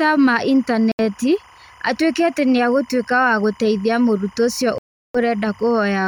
ma intaneti, atũĩke atĩ nĩagũtuĩka wa gũteithia mũrutwo ũcĩo ũrenda kũhoya